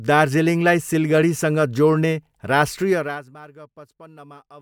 दार्जिलिङलाई सिलगढीसँग जोड्ने राष्ट्रिय राजमार्ग पचपन्नमा